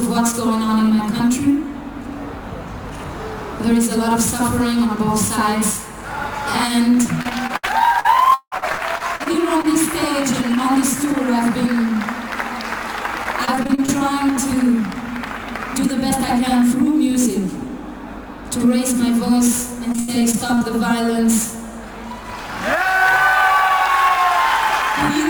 of what's going on in my country. There is a lot of suffering on both sides and here on this stage and on this tour I've been I've been trying to do the best I can through music to raise my voice and say stop the violence,